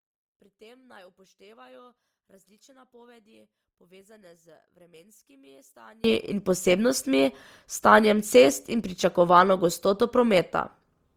Pri tem naj upoštevajo različne napovedi, povezane z vremenskimi stanji in posebnostmi, s stanjem cest in pričakovano gostoto prometa.